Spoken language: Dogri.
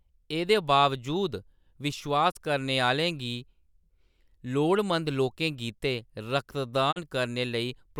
एह्‌दे बावजूद विश्वास करने आह्‌लें गी लोडमंद लोकें गितै रक्तदान करने लेई